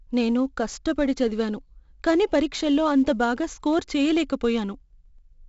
నేను కష్టపడి చదివాను, కానీ పరీక్షల్లో అంత బాగా స్కోర్ చెయ్యలేకపోయాను.